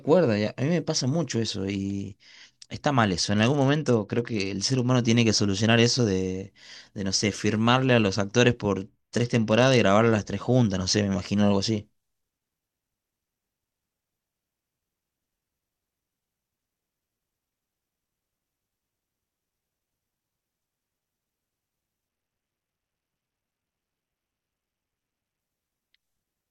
acuerda. y A a mí me pasa mucho eso y está mal eso. En algún momento creo que el ser humano tiene que solucionar eso de, de no sé, firmarle a los actores por tres temporadas y grabarlas las tres juntas. No sé, me imagino algo así.